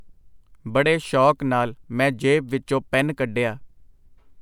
ਬੜੇ ਸ਼ੌਕ ਨਾਲ ਮੈਂ ਜੇਬ ਵਿਚੋਂ ਪੈੱਨ ਕਢਿਆ.